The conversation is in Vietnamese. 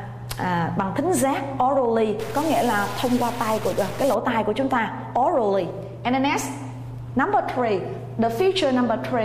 à, bằng thính giác orally có nghĩa là thông qua tay của ờ, cái lỗ tai của chúng ta orally NNS number three the feature number three